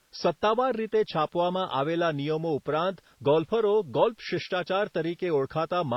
સત્તાવાર રીતે છાપવામાં આવેલા નિયમો ઉપરાંત ગોલ્ફરો ગોલ્ફ શિષ્ટાચાર તરીકે ઓળખાતા